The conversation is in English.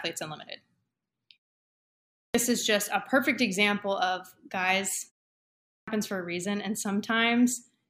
Athletes Unlimited. this is just a perfect example of guys. happens for a reason, and sometimes